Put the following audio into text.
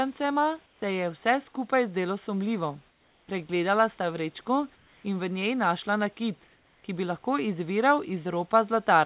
se je vse skupaj zdelo sumljivo, pregledala sta vrečko in v njej našla nakit, ki bi lahko izviral iz ropa zlatarne.